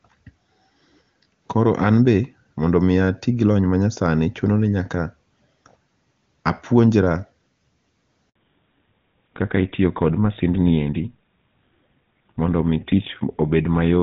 koro an be mondo mi ati gi lony manyasani chunoni nyaka apuonjra kaka itiyo kod masindniendi mondo mi tich obed mayot.